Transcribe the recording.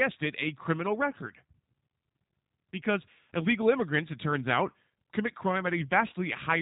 guessed it, a criminal record. Because illegal immigrants, it turns out, commit crime at a vastly higher